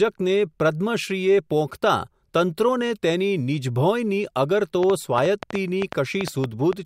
સર્જકને પ્રદ્મશ્રીએ પોખતાં તંત્રોને તેની નિજભોંયની અગર તો સ્વાયત્તિની કશી સુધબુધ